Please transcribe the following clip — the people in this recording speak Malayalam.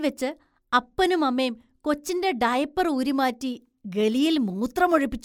വെച്ച് അപ്പനുമമ്മേം കൊച്ചിന്‍റെ ഡയപ്പർ ഊരിമാറ്റി ഗലിയിൽ മൂത്രമൊഴിപ്പിച്ചു.